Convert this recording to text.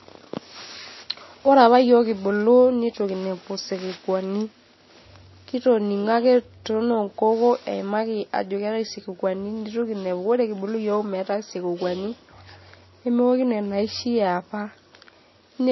Ore apa yiok kibulu nitu kinepu sekekuani. Kitoning'o ake tononkoko eimaki ajo keetae isekekuani itu kinepu. Ore kibulu yiok meetae sekekuani, nemeoki nena aishi eapa.